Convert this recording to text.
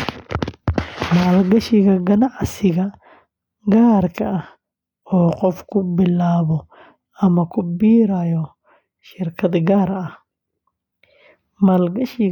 maalgashiga ganacsiga gaarka ah oo qofku bilaabo ama ku biirayo shirkad gaar ah, maalgashiga